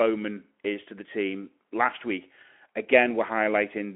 Bowman is to the team last week. Again, we're highlighting